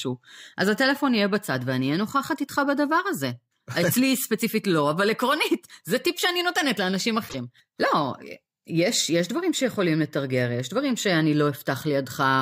אז הטלפון יהיה בצד ואני אהיה נוכחת איתך בדבר הזה. אצלי ספציפית לא, אבל עקרונית, זה טיפ שאני נותנת לאנשים אחרים. לא, יש, יש דברים שיכולים לתרגר, יש דברים שאני לא אפתח לידך,